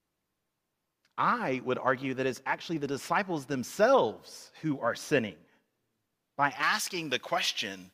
I would argue that it's actually the disciples themselves who are sinning by asking the question